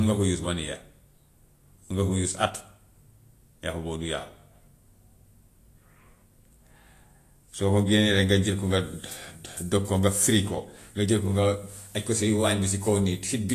nga koo use one year, mun nga koo use at, yàpp boobu du yàqu. Soo ko génnee rek nga jël ko nga do- do- dog ko nga frite ko nga jël ko nga aj ko si waañ bi si kaw nii heat bi